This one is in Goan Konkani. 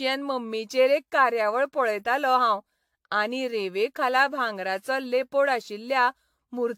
मम्मींचेर एक कार्यावळ पळयतालों हांव आनी रेंवेखाला भांगराचो लेपोड आशिल्ल्या